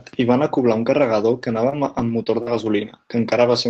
hi van acoblar un carregador que anava amb motor de gasolina, que encara va ser